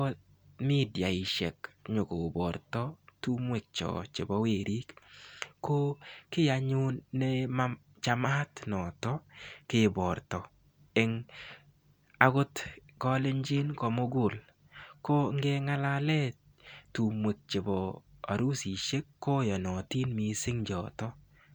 midiaishek nyokoborto tumwek cho chebo werik ko kiy anyun ne machamat noto keborto eng akot kolenjini komugul ko ngengalale tumwek chebo arusishek koyonotin mising choto.